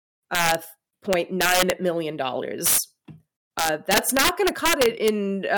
uh, million uh, that's not going to cut it in